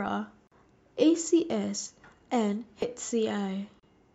A C S and H C I